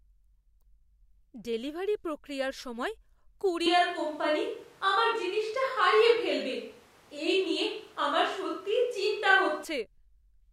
Delivery প্রক্রিয়ার সময় courier company আমার জিনিসটা হারিয়ে ফেলবে এই নিয়ে আমার সত্যিই চিন্তা হচ্ছে!